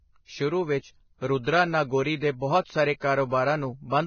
ਸ਼ੁਰੂ ਵਿੱਚ, ਰੁਦਰਾ ਨਾਗੋਰੀ ਦੇ ਬਹੁਤ ਸਾਰੇ ਕਾਰੋਬਾਰਾਂ ਨੂੰ ਬੰਦ